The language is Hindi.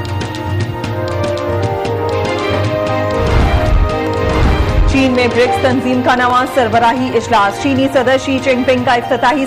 में ब्रिक्स तंजीम का नवा सरबराही इजलास चीनी सदर शी जिनपिंग का अफ्ताही